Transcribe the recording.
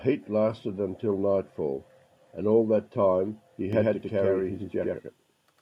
heat lasted until nightfall, and all that time he had to carry his jacket.